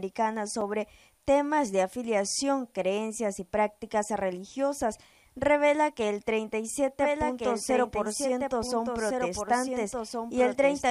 sobre temas de afiliación, creencias y prácticas religiosas, revela que el 37.0% son protestantes y el